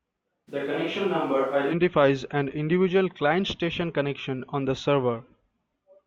The Connection Number identifies an individual client station connection on the server.